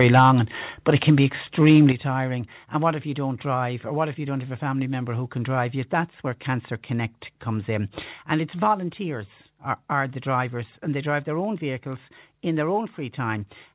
long, and, but it can be extremely tiring. And what if you don't drive? Or what if you don't have a family member who can drive you? That's where Cancer Connect comes in. And it's volunteers are, are the drivers, and they drive their own vehicles in their own free time,